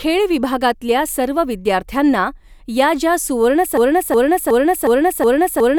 खेळ विभागातल्या सर्व विद्यार्थ्यांना या ज्या सुवर्णसंधीचा